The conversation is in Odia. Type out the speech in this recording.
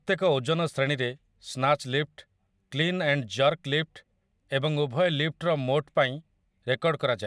ପ୍ରତ୍ୟେକ ଓଜନ ଶ୍ରେଣୀରେ, snatch lift, 'clean and jerk' lift ଏବଂ ଉଭୟ ଲିଫ୍ଟର ମୋଟ ପାଇଁ ରେକର୍ଡ ରଖାଯାଏ